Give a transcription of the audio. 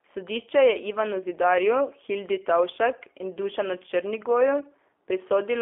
Sodišče je Ivanu Zidarju, Hildi Tovšak in Dušanu Črnigoju prisodilo